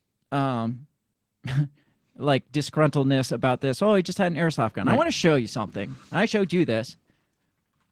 um like disgruntledness about this. Oh, he just had an airsoft gun. Right. I want to show you something. I showed you this.